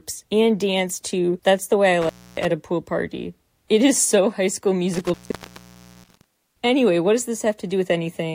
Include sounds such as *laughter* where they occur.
groups, and dance to That's the Way I at a pool party. It is so *laughs* high school musical, Anyway, what does this have to do with anything?